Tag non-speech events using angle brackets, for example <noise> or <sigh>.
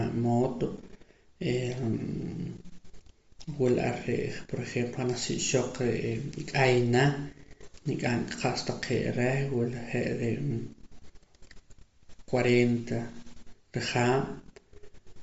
mooto <hesitation> wula ar je' por ejemplo janaj sa ixoq re'ee nk'ayna nik'anka qa's taqee' reh wula je' reh cuarenta rihaab'